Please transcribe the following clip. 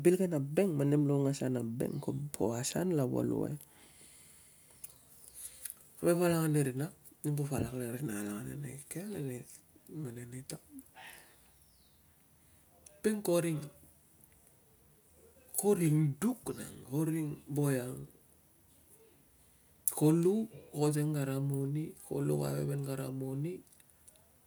bil ke na bank, mana nem longong na asan ke na bank, ko, ko asan laval luai. Nem po palak le rina nem, po palak le rina alak are ke, are nem are nai taun. Bank koring, ko ring duk nang, no ring voiang, ko lu, ko teng kara moni, iko lu ko aiveven kara moni,